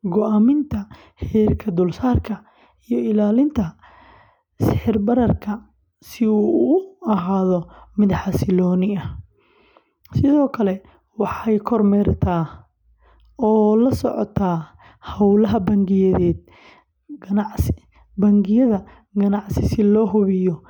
go’aaminta heerka dulsaarka, iyo ilaalinta sicir-bararka si uu u ahaado mid xasiloon. Sidoo kale, waxay kormeertaa oo la socotaa hawlaha bangiyada ganacsi si loo hubiyo